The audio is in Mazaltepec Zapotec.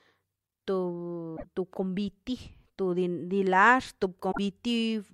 to to conviti naxto to toconviti di lax to conviti